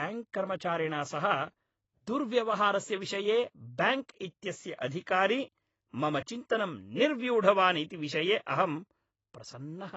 bank कर्मचारिणा सह दुर्व्यवहारस्य विषये बैङ्क् इत्यस्य अधिकारी मम चिन्तनं निर्व्यूढवान् इति विषये अहं प्रसन्नः